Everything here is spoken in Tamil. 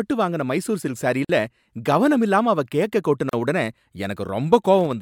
வாங்குன மைசூர் சில்க் சாரியில, கவனமில்லாம அவ கேக்க கொட்டுன உடனே எனக்கு ரொம்ப கோவம்